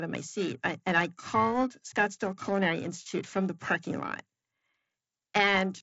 of my seat, I, and I called Scottsdale Culinary Institute from the parking lot and